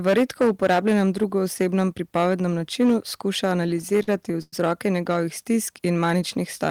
V redko uporabljenem drugoosebnem pripovednem načinu skuša analizirati vzroke njegovih stisk in maničnih